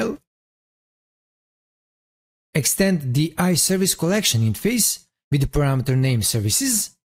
extend the iService collection interface with the parameter name services,